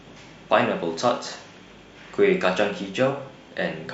Pineapple Tart Kueh Kacang Hijau and Curry